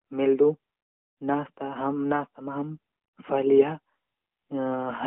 मिलदू नाश्ता हम फल या